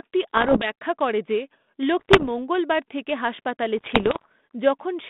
আরও ব্যাখ্যা করে যে লোকটি মঙ্গলবার থেকে হাসপাতালে ছিল যখন